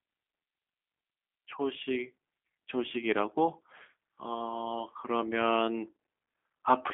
초식, 초식이라고? 어, 그러면